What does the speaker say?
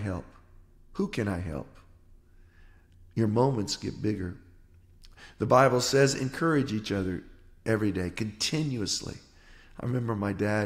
help? Who can I help? Your moments get bigger. The Bible says encourage each other every day, continuously. I remember my dad